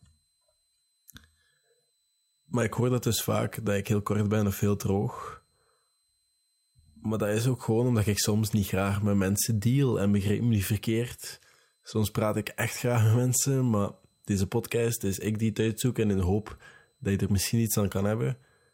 Maar ik hoor dat dus vaak, dat ik heel kort ben of heel droog. Maar dat is ook gewoon omdat ik soms niet graag met mensen deal en begrijp me niet verkeerd. Soms praat ik echt graag met mensen, maar deze podcast is ik die het uitzoek en in de hoop dat ik er misschien iets aan kan hebben.